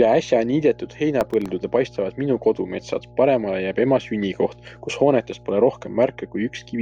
Üle äsja niidetud heinapõldude paistavad minu kodumetsad, paremale jääb ema sünnikoht, kus hoonetest pole rohkem märke kui üks